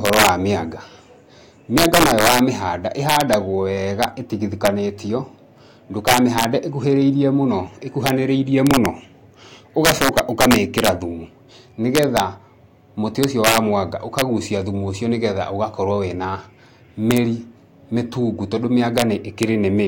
ũhoro wa mĩanga, mĩanga nayo wamĩhanda ĩhandagwo weega ĩtigithĩkanĩtio, ndũkamĩhande ĩkuhĩrĩirie mũno, ĩkuhanĩrĩirie mũno, ũgacoka ũkamĩkĩra thumu nĩgetha mũtĩ ũcio wa mwanga ũkagucia thumu ũcio nĩgetha ũgakorwo wĩ na mĩri mĩtungu tondũ mĩanga nĩ ĩkĩrĩ nĩ